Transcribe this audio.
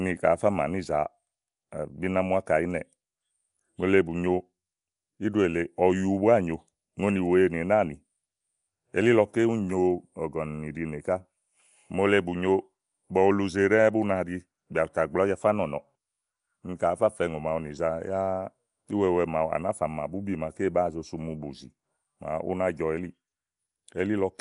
úni kaɖi ùú fa mà níìza, bí ná mu ákà ínɛ̀ɛ̀ mòole bù nyo íɖòè lèe ɔyu búá nyòo ùŋonì wèe nì náàni elílɔké úni nyo ɔ̀gɔ̀nì nìɖinè ká. mòole bù nyo bɔwuluze ɖɛ̀ɛ́ bú na ɖi bìà bù tè gblɔ̀ Ájafá nɔnɔɔ̀ úni kaɖi àá fa fɛ̀ɛ ùŋò màaɖu nìza yáá, íwɛwɛ màaɖu à nàáa fa mà bubì màaké bàáa zo súmu bùzi màa ú ná jɔ elíì elílɔké,